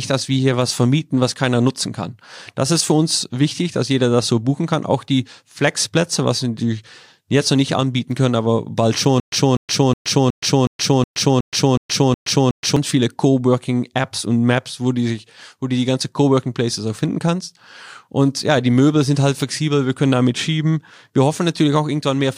nicht, dass wir hier was vermieten, was keiner nutzen kann. Das ist für uns wichtig, dass jeder das so buchen kann. Auch die Flexplätze, was sind die jetzt noch nicht anbieten können, aber bald schon, ganz viele Coworking-Apps und Maps, wo, die sich, wo du die ganze Coworking-Places auch finden kannst. Und ja, die Möbel sind halt flexibel, wir können damit schieben. Wir hoffen natürlich auch irgendwann mehr